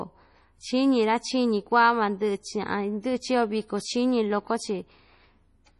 chíñi rachiñi kua'a van ndɨ'ɨ ndɨ'ɨ chio viko chíñi loko‑chi